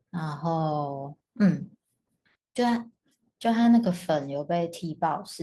然后嗯，就它就它那个粉有被踢爆